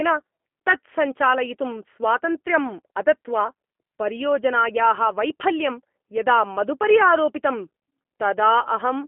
तत् सञ्चालयितुं स्वातन्त्र्यं अदत्वा परियोजनायाः वैफल्यं यदा मदुपरि आरोपितं तदा अहम्